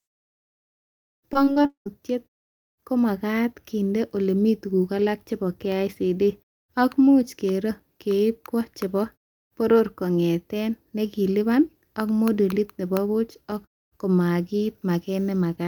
Banganutiet komagat kendenaa olemii tuguk alak chebo KICD ak much kero keib kwo chebo bororo kongetee nekilibani ak modulit nebo buch ko komakiit maget nemagat